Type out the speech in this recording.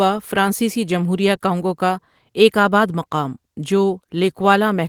فرانسیسی جمہوریہ کانگو کا ایک آباد مقام جو لیکوالا